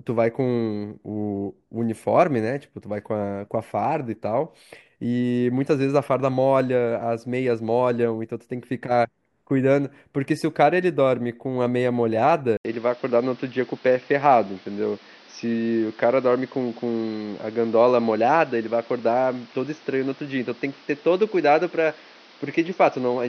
tu vai com o uniforme, né? Tipo, tu vai com a, com a farda e tal. E muitas vezes a farda molha, as meias molham, então tu tem que ficar cuidando. Porque se o cara ele dorme com a meia molhada, ele vai acordar no outro dia com o pé ferrado, entendeu? Se o cara dorme com, com a gandola molhada, ele vai acordar todo estranho no outro dia. Então tem que ter todo o cuidado para. Porque de fato, não, a